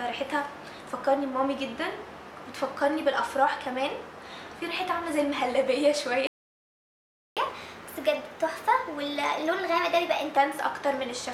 فريحتها تفكرني بمامي جدا وتفكرني بالافراح كمان في ريحتها عامله زي المهلبيه شويه بس بجد تحفه واللون الغامق ده بيبقى انتنس اكتر من